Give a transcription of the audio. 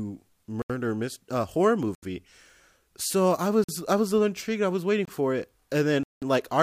murder mis- uh, horror movie? So I was I was a little intrigued. I was waiting for it, and then like